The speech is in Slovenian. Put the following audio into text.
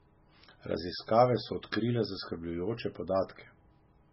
Raziskave so odkrile zaskrbljujoče podatke!